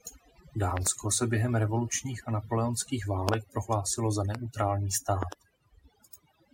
Dánsko se během revolučních a napoleonských válek prohlásilo za neutrální stát.